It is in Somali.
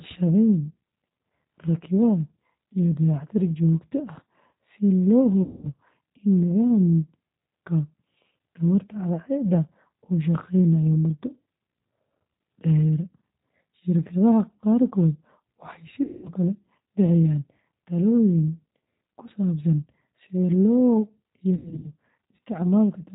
naqshadeyn, rakibaad, iyo dayactir joogto ah si loo hubiyo in nidaamka tamarta cadceeddu uu shaqeynayo muddo dheer. Shirkadaha qaarkood waxay sidoo kale bixiyaan talooyin ku saabsan sida loo yareeyo isticmaalka